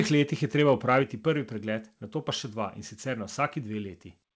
letih je treba opraviti prvi pregled, nato pa še dva, in sicer na vsaki dve leti.